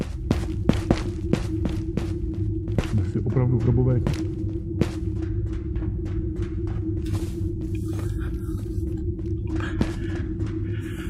Jsi opravdu v robové